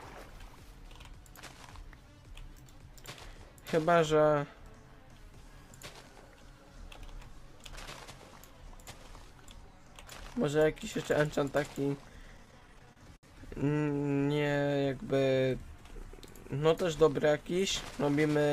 chyba, że może jakiś jeszcze enchant taki nie jakby no też dobry jakiś robimy